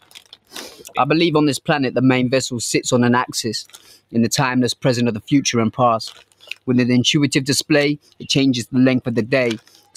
I believe on this planet the main vessel sits on an axis in the timeless present of the future and past. With an intuitive display, it changes the length of the day.